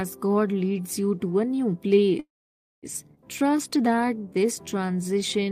As God leads you to a new place, trust that this transition